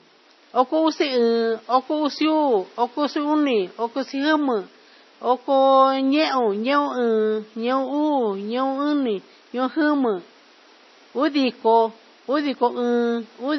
oko uxi iin, oko uxi uu, oko uxi jama, ñeon, ñeon iin, ñeon uu, ñeon oni, ñeon jama, udiko, udiko aan,